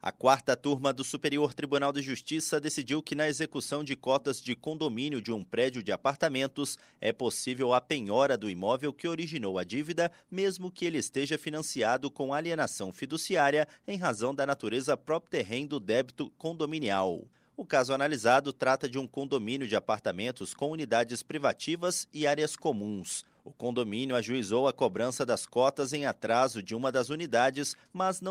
A quarta turma do Superior Tribunal de Justiça decidiu que na execução de cotas de condomínio de um prédio de apartamentos é possível a penhora do imóvel que originou a dívida, mesmo que ele esteja financiado com alienação fiduciária em razão da natureza própria do débito condominial. O caso analisado trata de um condomínio de apartamentos com unidades privativas e áreas comuns. O condomínio ajuizou a cobrança das cotas em atraso de uma das unidades, mas não